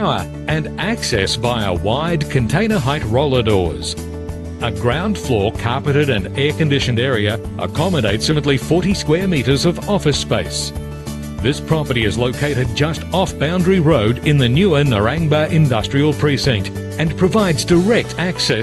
and access via wide container height roller doors. A ground floor carpeted and air conditioned area accommodates approximately 40 square metres of office space. This property is located just off Boundary Road in the newer Narangba Industrial Precinct and provides direct access